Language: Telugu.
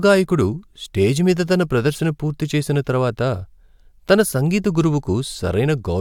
గాయకుడు స్టేజ్ మీద తన ప్రదర్శన పూర్తి చేసిన తర్వాత తన సంగీత గురువుకు సరైన